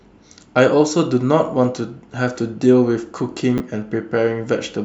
I also do not want to have to deal with cooking and preparing